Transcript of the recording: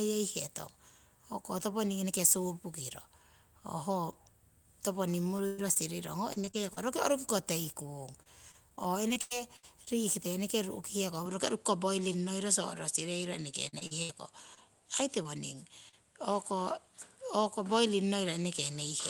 miteihetong toponing. eneke supukiro ho toponing muruiro sirirong ho eneke roki rorukiko teikung eneke rii'kite romoki ru'kihe roki roruki poiring noiro soro sirikung eneke neiheko aii tiwoning poiring. noiro eneke neihetong